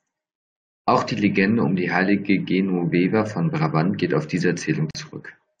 Auch die Legende um die heilige Genoveva von Brabant geht auf diese Erzählung zurück.